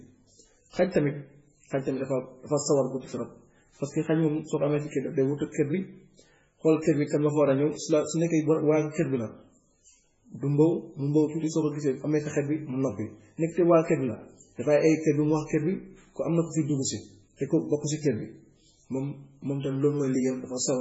Xaj tamit xaj tamit dafa dafa sawar guddi trop parce que xaj moom soo ko amee si kër day wottu kër bi xool kër bi kan moo fi war a ñëw su la su nekkee waa kër bi la du mbów mu mbów tuuti soo ko gisee xàmmee sa xet bi mu noppi ndekete waa kër bi la dafay ey kër bi mu wax kër bi ko am na ku fiy duggu si te kooku bokkul si kër bi moom moom tam loolu mooy liggéeyam dafa sawar